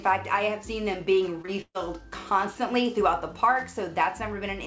fact, I have seen them being refilled constantly throughout the park, so that's never been an